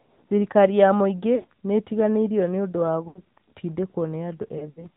thirikari ya mũingĩ nĩ ĩtiganĩirio nĩ ũndũ wa gũtindĩkwo nĩ andũ ethĩ